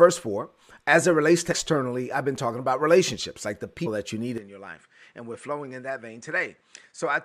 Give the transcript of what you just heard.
first four. As it relates to externally, I've been talking about relationships, like the people that you need in your life. And we're flowing in that vein today. So I